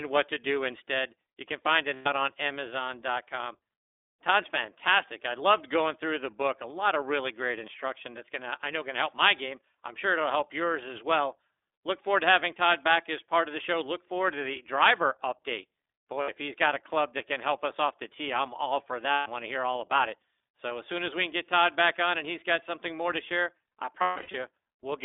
what to do instead. You can find it out on Amazon.com. Todd's fantastic. I loved going through the book. A lot of really great instruction that's going to, I know, going to help my game. I'm sure it'll help yours as well. Look forward to having Todd back as part of the show. Look forward to the driver update. Boy, if he's got a club that can help us off the tee, I'm all for that and want to hear all about it. So as soon as we can get Todd back on and he's got something more to share, I promise you, we'll